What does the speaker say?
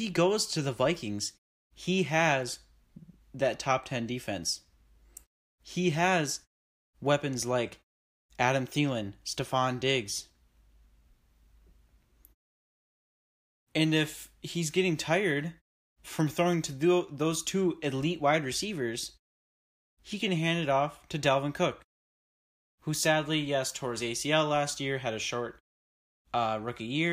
he goes to the Vikings, he has that top 10 defense. He has weapons like Adam Thielen, Stefon Diggs. And if he's getting tired from throwing to those two elite wide receivers, he can hand it off to Dalvin Cook, who sadly, yes, tore his ACL last year, had a short uh, rookie year,